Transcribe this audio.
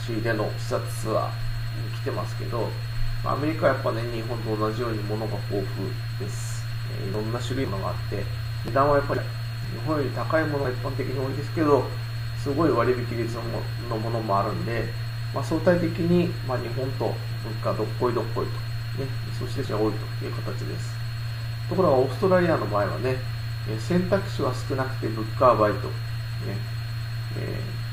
仕入れの視察ツアーに来てますけど、アメリカはやっぱね、日本と同じように物が豊富です。えいろんな種類のものがあって、値段はやっぱり日本より高いものが一般的に多いですけど、すごい割引率のものもあるんで、まあ、相対的に、まあ、日本と物価どっこいどっこいと、ね、そして者が多いという形です。ところがオーストラリアの場合はね、選択肢は少なくて物価は倍と、ねえ